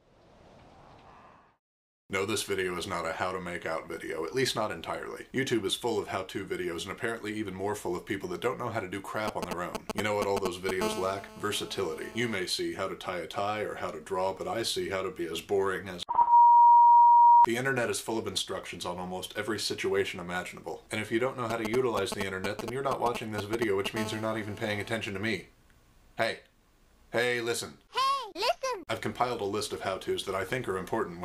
No, this video is not a how to make out video, at least not entirely. YouTube is full of how-to videos and apparently even more full of people that don't know how to do crap on their own. You know what all those videos lack? Versatility. You may see how to tie a tie or how to draw, but I see how to be as boring as the internet is full of instructions on almost every situation imaginable. And if you don't know how to utilize the internet, then you're not watching this video, which means you're not even paying attention to me. Hey. Hey, listen. Hey! I've compiled a list of how-tos that I think are important